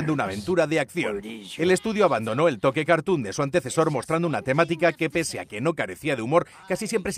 una aventura de acción. El estudio abandonó el toque cartoon de su antecesor mostrando una temática que, pese a que no carecía de humor, casi siempre